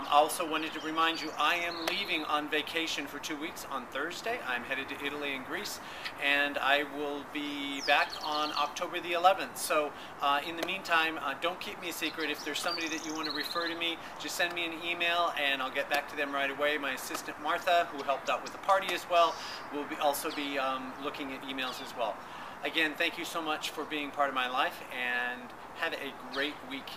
I also wanted to remind you, I am leaving on vacation for two weeks on Thursday. I'm headed to Italy and Greece, and I will be back on October the 11th. So uh, in the meantime, uh, don't keep me a secret. If there's somebody that you want to refer to me, just send me an email, and I'll get back to them right away. My assistant, Martha, who helped out with the party as well, will be also be um, looking at emails as well. Again, thank you so much for being part of my life and have a great week